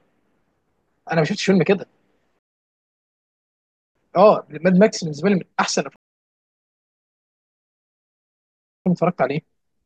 انا ما شفتش فيلم كده اه ماد ماكس بالنسبه لي من احسن الافلام اللي اتفرجت عليه